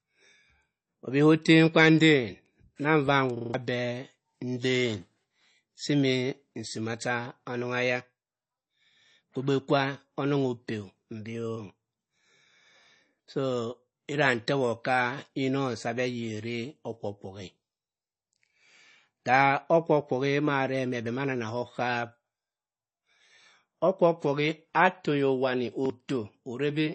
obi haa otem kwa nden nna nva gbaak bhe nden si mi macha onong eya idia onong ope mbi oo-- ira nto ewott ka inon sa abhe ayeri okwokwohi da okwokwohi ma arr'e me bhe ama amana ka okhap okwokwohi atta ayok wani ottoh orebi